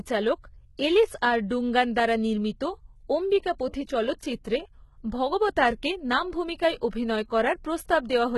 পরিচালক Ellis R Dungan দ্বারা নির্মিত 'অম্বিকাপথী' চলচ্চিত্রে ভগবতারকে নাম ভূমিকায় অভিনয় করার প্রস্তাব দেওয়া